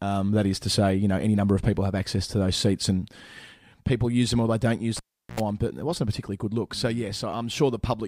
um, that is to say, you know, any number of people have access to those seats and people use them or they don't use on. But it wasn't a particularly good look. So, yes, I'm sure the public